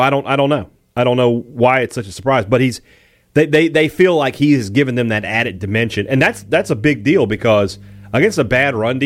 I don't. I don't know. I don't know why it's such a surprise. But he's they they they feel like he has given them that added dimension, and that's that's a big deal because against a bad run